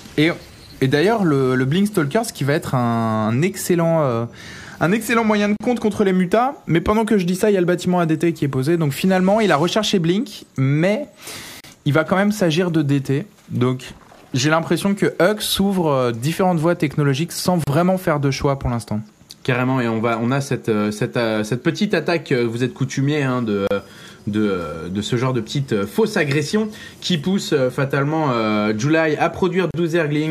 Et, d'ailleurs, le, le Stalkers qui va être un, excellent. un excellent moyen de compte contre les mutas, mais pendant que je dis ça, il y a le bâtiment ADT qui est posé. Donc finalement, il a recherché Blink, mais il va quand même s'agir de DT. Donc j'ai l'impression que Hux s'ouvre euh, différentes voies technologiques sans vraiment faire de choix pour l'instant. Carrément, et on, va, on a cette, euh, euh, petite attaque, vous êtes coutumier, hein, de euh, de, ce genre de petite euh, fausse agression qui pousse euh, fatalement July à produire 12 Erglings,